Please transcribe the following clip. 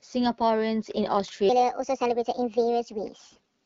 Singaporeans in Australia also celebrated in various ways